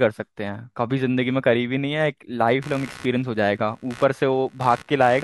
कर सकते हैं कभी जिंदगी में करी भी नहीं है एक लाइफ लॉन्ग एक्सपीरियंस हो जाएगा ऊपर से वो भाग के लाएगा